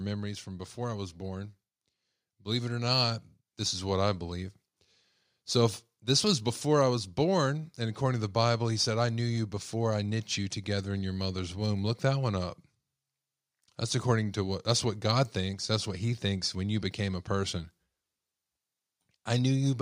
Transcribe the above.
memories from before I was born. Believe it or not, this is what I believe. So if this was before I was born, and according to the Bible, he said, I knew you before I knit you together in your mother's womb. Look that one up. That's according to what that's what God thinks. That's what he thinks when you became a person. I knew you